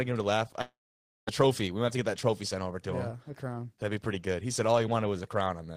to get him to laugh. I trophy. We might have to get that trophy sent over to yeah, him. Yeah, a crown. That'd be pretty good. He said all he wanted was a crown on that